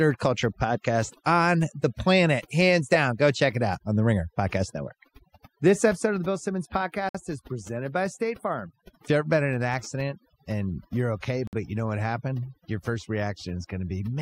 nerd culture podcast on the planet, hands down. Go check it out on the Ringer Podcast Network. This episode of the Bill Simmons podcast is presented by State Farm. If you've ever been in an accident and you're okay, but you know what happened, your first reaction is going to be,